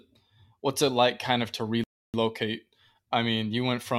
What's it like, kind of, to relocate? I mean, you went